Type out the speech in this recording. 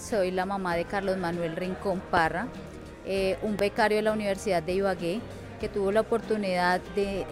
soy la mamá de Carlos Manuel Rincón Parra, eh, un becario de la Universidad de Ibagué que tuvo la oportunidad de